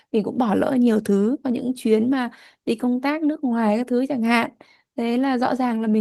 mình cũng bỏ lỡ nhiều thứ có những chuyến mà đi công tác nước ngoài các thứ chẳng hạn. Thế là rõ ràng là mình